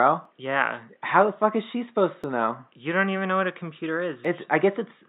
bro. Yeah. How the fuck is she supposed to know? You don't even know what a computer is. It's, I guess it's